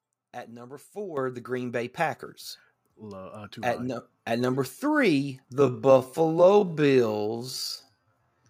At number four, the Green Bay Packers. Uh, at, no, at number three, the Buffalo Bills.